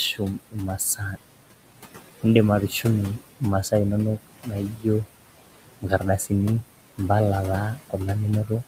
eshum imasaa idim atushumie imasaa inonok naijo inkardasini, impala taa kuna ninoto,